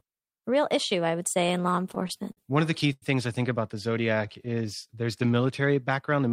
real issue, I would say, in law enforcement. One of the key things I think about the Zodiac is there's the military background, the